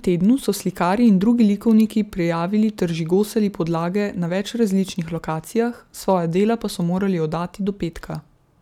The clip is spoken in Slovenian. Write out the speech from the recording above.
tednu so slikarji in drugi likovniki prijavili ter žigosali podlage na več različnih lokacijah, svoja dela pa so morali oddati do petka.